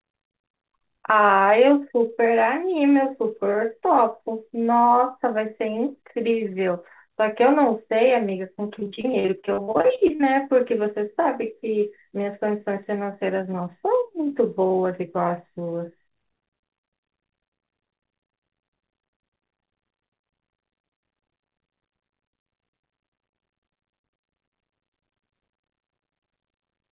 Ah, eu super animo, eu super topo. Nossa, vai ser incrível. Só que eu não sei, amiga, com que dinheiro que eu vou ir, né? Porque você sabe que minhas condições financeiras não são muito boas igual as suas.